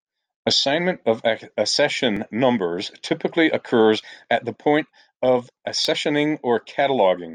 Assignment of accession numbers typically occurs at the point of accessioning or cataloging.